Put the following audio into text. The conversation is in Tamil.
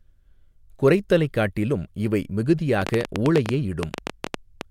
குரைத்தலைக் காட்டிலும் இவை மிகுதியாக ஊளையே இடும்.